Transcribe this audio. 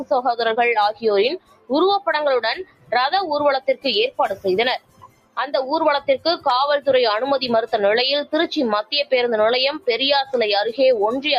சகோதரர்கள் ஆகியோரின் உருவப்படங்களுடன் ரத ஊர்வலத்திற்கு ஏற்பாடு செய்தனர் அந்த ஊர்வலத்திற்கு காவல்துறை அனுமதி மறுத்த நிலையில் திருச்சி மத்திய பேருந்து நிலையம் பெரியார் சிலை அருகே ஒன்றிய